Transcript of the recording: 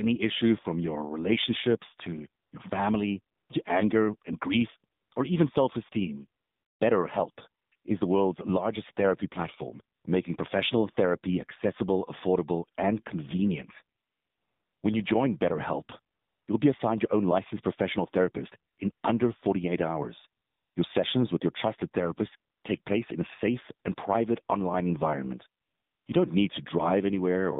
any issue from your relationships to your family to anger and grief or even self esteem. BetterHelp is the world's largest therapy platform, making professional therapy accessible, affordable, and convenient. When you join BetterHelp, you'll be assigned your own licensed professional therapist in under 48 hours. Your sessions with your trusted therapist take place in a safe and private online environment. You don't need to drive anywhere or